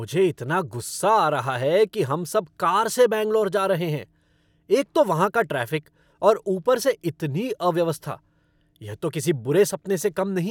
मुझे इतना गुस्सा आ रहै है कि हम सब कार से बैंगलोर जा रहे हैं। एक तो वहाँ का ट्रैफ़िक और ऊपर से इतनी अव्यवस्था, यह तो किसी बुरे सपने से कम नहीं